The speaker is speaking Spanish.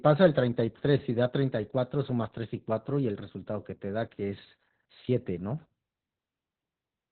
pasa el treinta y tres y da treinta y cuatro sumas 3 y 4 y el resultado que te da, que es siete ¿no?